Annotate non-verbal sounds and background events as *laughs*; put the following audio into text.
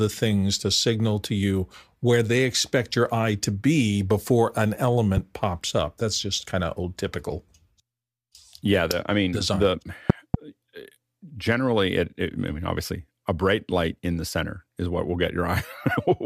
the things to signal to you where they expect your eye to be before an element pops up. That's just kind of old typical. Yeah, the, I mean, design. the generally it, it, I mean, obviously a bright light in the center is what will get your eye. *laughs*